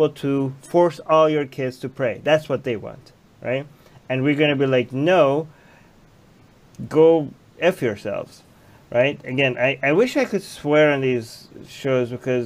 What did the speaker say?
to force all your kids to pray. That's what they want, right? And we're going to be like, no, go F yourselves, right? Again, I, I wish I could swear on these shows because